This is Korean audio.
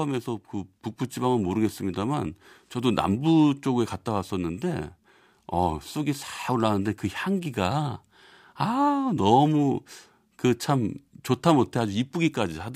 포함해서 그 북부 지방은 모르겠습니다만 저도 남부 쪽에 갔다 왔었는데 어, 쑥이 싹 올라왔는데 그 향기가 아, 너무 그 참 좋다 못해 아주 이쁘기까지